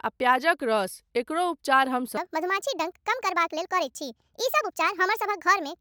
आ प्याजक रस, एकरो उपचार हमसब मधुमक्खी डङ्क कम करबाक लेल करैत छी। ईसब उपचार हमरसभक घरमे